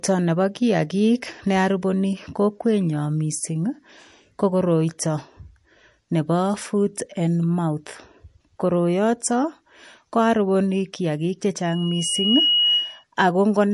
nebo kiagik nearuboni kokwenyo mising ko koroito nebo foot and mouth. Koroiyotok koaruboni kiagik chechang' mising ako ngonam